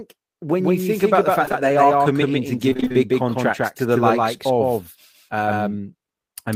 when you think about the fact that they are committing to giving big contracts to the likes of um,